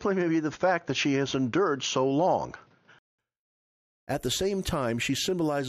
may be the fact that she has endured so long. At the same time, she symbolizes